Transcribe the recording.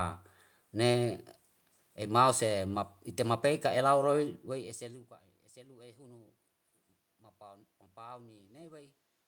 Ne emau se ita mapei ka elau roi wei esa luka'e ese lu ei hunu mapau ni ne wei